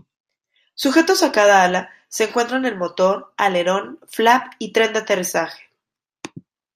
Sujetos a cada ala se encuentran el motor, alerón, flap y tren de aterrizaje.